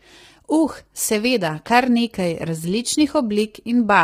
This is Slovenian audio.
Uh, seveda, kar nekaj, različnih oblik in